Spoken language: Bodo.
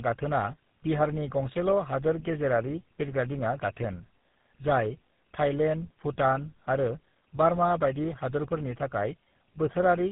गाथोनआ बिहारनि गंसेल' हादोर गेजेरारि बिरग्रादिङा गाथोन, जाय थाईलैंड, भूटान आरो बारमा बायदि हादोरफोरनि थाखाय बोथोरारि